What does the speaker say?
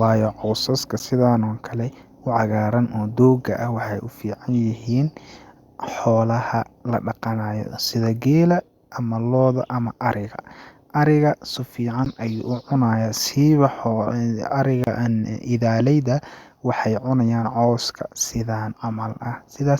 waayo cosaska sidaan oo kale u cagaaran oo dooga ah waxeey u fiican yihiin xoolaha la dhaqanaayo sida geela ama looda ama ariga ,ariga su fiican ayuu u cunayaa ,siiba xoo...ariga ,idaaleyda waxeey cunayaan cawska ,sidaan camal ah ,sidaas